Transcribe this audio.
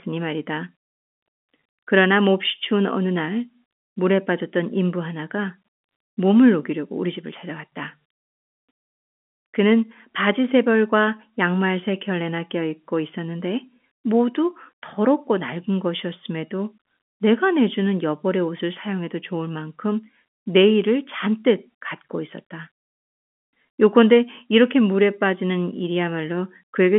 말이다. 그러나 몹시 추운 어느 날 물에 빠졌던 인부 하나가 몸을 녹이려고 우리 집을 찾아왔다. 그는 바지 세 벌과 양말 세 켤레나 껴입고 있었는데 모두 더럽고 낡은 것이었음에도 내가 내주는 여벌의 옷을 사용해도 좋을 만큼 내일을 잔뜩 갖고 있었다. 요컨대 이렇게 물에 빠지는 일이야말로 그에게